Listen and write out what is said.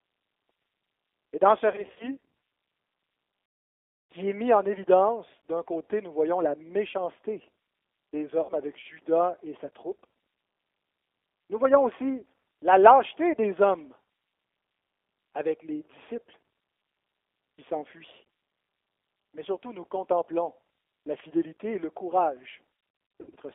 Et dans ce récit, ce qui est mis en évidence, d'un côté, nous voyons la méchanceté des hommes avec Judas et sa troupe, nous voyons aussi la lâcheté des hommes avec les disciples qui s'enfuient. Mais surtout, nous contemplons la fidélité et le courage de notre